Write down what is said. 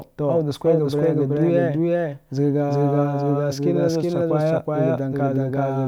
dauka skwa ga doya zga-zga ski na za wude skwa